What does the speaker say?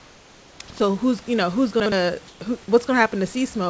so who's you know who's gonna who, what's going to happen to Seasmoke